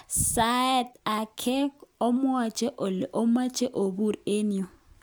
Sait age obwote ole omoche obur eng yu.